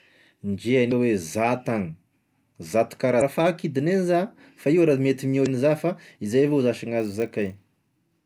nde hoe zato'agny, zato karaza farafahakidiny zany, fa io raha mety mihoatra an'iza fa zay avao zash no azo zakay,